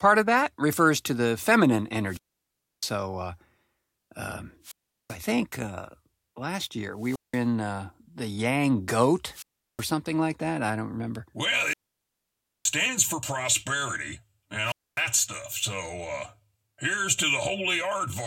part of that refers to the feminine energy So, uh, um, think uh, last year, in uh, the yang goat something like that. I don't remember. Well, stands for prosperity and that stuff. So uh, here's to the holy Aardvark,